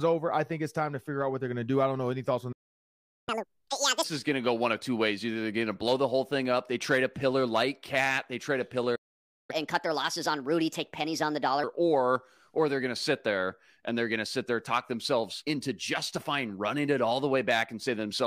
over. I think it's time to figure out what they're going to do. I don't know. Any thoughts on that, Luke? Uh, yeah, this is going to go one of two ways. Either they're going to blow the whole thing up, they trade a pillar like Cat, they trade a pillar and cut their losses on Rudy, take pennies on the dollar, or or they're going to sit there and they're going to sit there talk themselves into justifying running it all the way back and say to themselves,